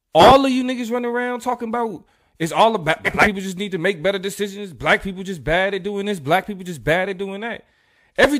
all of you niggas running around talking about it's all about black people just need to make better decisions. Black people just bad at doing this. Black people just bad at doing that. Everything